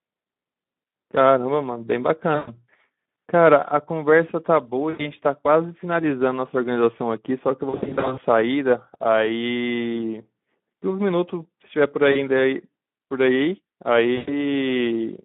Caramba, mano, bem bacana. Cara, a conversa tá boa gente tá quase finalizando nossa organização aqui, só que eu vou ter que dar uma saída. Aí. 15 minutos, se estiver por aí ainda aí, por aí, aí